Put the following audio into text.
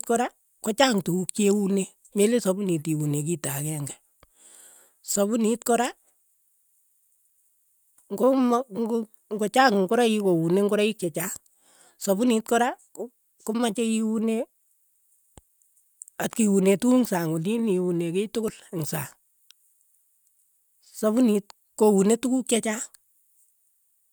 kora kochaang tukuk che unee, meleen sapunit iunee kito akenge, sapunit kora ng'oma- ng'o- ng'o chaang ng'oroik koune ng'oroik che chaang, sapunit kora, komache iunee atkiunee tukuk eng' saang oliin, iune kiy tukul eng' saang, sapunit koune tukuk che chaang,